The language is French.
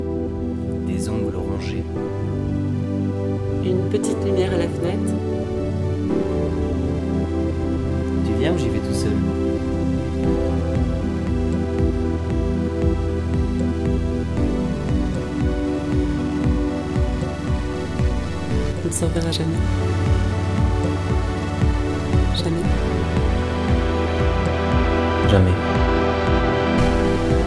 Une petite lumière à la fenêtre. Tu viens ou j'y vais tout seul On ne s'en verra jamais. Jamais. Jamais.